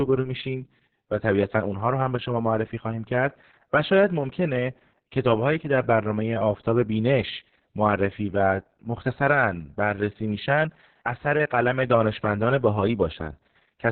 روبرو میشیم و طبیعتا اونها رو هم به شما معرفی خواهیم کرد و شاید ممکنه کتابهایی که در برنامه آفتاب بینش معرفی و مختصرا بررسی میشن اثر قلم دانشمندان بهایی باشند